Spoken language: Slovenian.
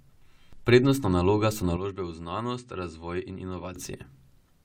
Prednostna naloga so naložbe v znanost, razvoj in inovacije.